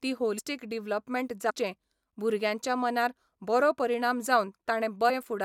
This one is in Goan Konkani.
ती हाॅलिस्टीक डिव्हलाॅपमॅन्ट जावचें भुरग्यांच्या मनार बरो परिणाम जावन ताणें बरें फुडार